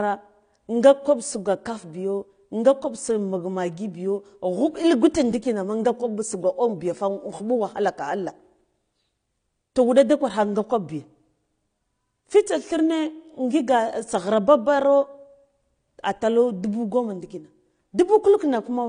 nga kwab suko kaf biyo nga kwab siyo magli biyo ghub ilgate ndikina ma nge kwab suko omo biya fa inghuɓu wahala allah toh wuɗa da kwarkha nga kwaɓ bi fitsa thirne ngiga saghira babaro atalu dubu guna ndikino dubu kululk na kuma